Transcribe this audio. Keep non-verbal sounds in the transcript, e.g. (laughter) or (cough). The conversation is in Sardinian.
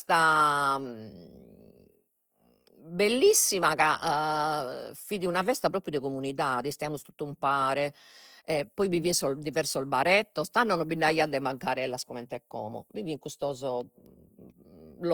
festa (hesitation) bellissima ca (hesitation) ca fit una festa propriu de comunidade, istaimus totu umpare e poi bi fin sos diversos barettos, tando non bind'aian de bancarellas comente como, bi fin custos